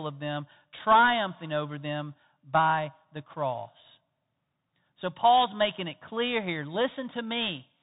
of them, triumphing over them by the cross. So Paul's making it clear here listen to me.